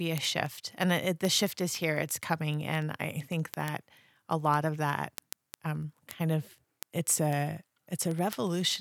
be a shift, and it, the shift is here. It's coming, and I think that a lot of that um, kind of it's a it's a revolution